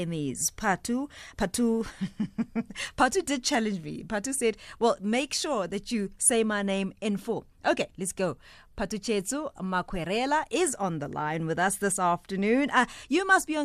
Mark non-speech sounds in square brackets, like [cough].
Emmys. Phathu, Phathu, [laughs] Phathu did challenge me. Phathu said, well, make sure that you say my name in full. Okay, let's go. Phathutshedzo Makwarela is on the line with us this afternoon. Uh, you must be on